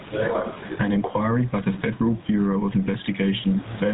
An inquiry by the Federal Bureau of Investigation failed